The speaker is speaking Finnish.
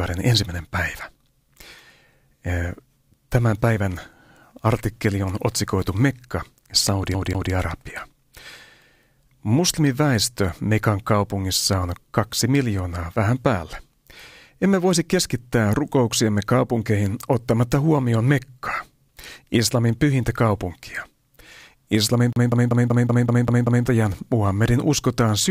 ensimmäinen päivä. Tämän päivän artikkeli on otsikoitu Mekka ja Saudi-Arabia. Muslimiväestö Mekan kaupungissa on kaksi miljoonaa vähän päälle. Emme voisi keskittää rukouksiemme kaupunkeihin ottamatta huomioon Mekkaa, islamin pyhintä kaupunkia. Islamin perustajan Muhammedin uskotaan